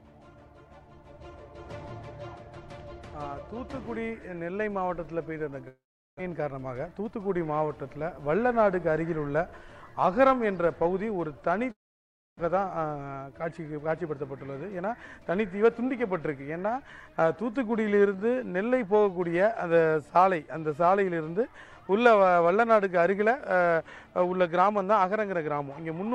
தூத்துக்குடி நெல்லை மாவட்டத்தில் பெய்த அந்த கனமழையின் காரணமாக தூத்துக்குடி மாவட்டத்தில் நாடுக்கு அருகில் உள்ள அகரம் என்ற பகுதி ஒரு தனி தான் காட்சி காட்சிப்படுத்தப்பட்டுள்ளது ஏன்னா தனி தீவாக துண்டிக்கப்பட்டிருக்கு ஏன்னா தூத்துக்குடியிலிருந்து நெல்லை போகக்கூடிய அந்த சாலை அந்த சாலையிலிருந்து உள்ள நாடுக்கு அருகில் உள்ள கிராமம் தான் அகரங்கிற கிராமம் இங்கே